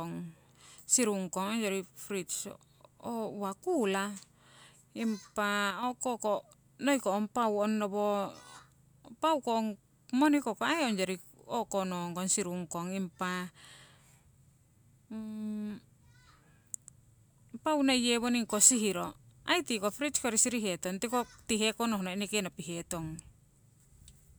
sirungkong hoyori fridge, oo uwa cooler? impa o'ko ko noi ko ong pau onnowo pau ko ong moniko ko aii ongyori o'konongkong sirungkong. Impa pau noi yewoning ko sihiro aii tiko fridge kori sirihetong tiko tii hekonohno nopihetong.